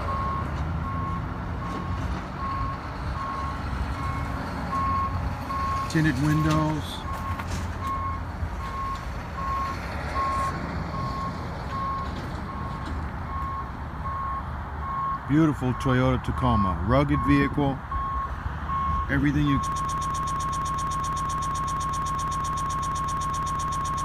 Tinted windows. Beautiful Toyota Tacoma. Rugged vehicle. Everything you expect